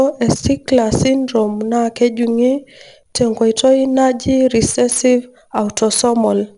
e Stickler syndrome na kejungi tenkoitoi naaji recessive autosomal.